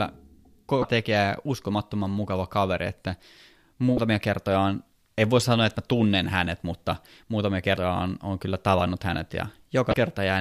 ko- tekijä ja uskomattoman mukava kaveri, että mu- muutamia kertoja on en voi sanoa, että mä tunnen hänet, mutta muutamia kertoja on, on kyllä tavannut hänet ja joka kerta jää